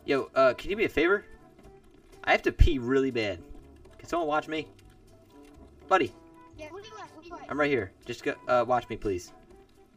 Yo, uh, can you do me a favor? I have to pee really bad. Can someone watch me? Buddy. Yeah, what do you want? What do you want? I'm right here. Just go, uh, watch me, please.